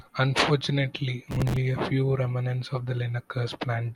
Unfortunately, only a few remnants of the Linaker's plantings